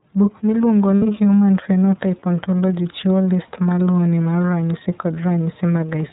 Buk miluongo ni Human Phenotype Ontology chiwo list ma luwoni mar ranyisi kod ranyisi mag